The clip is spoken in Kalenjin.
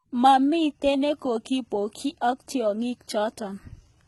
Mamiten nekokipoyik ak tianykik chato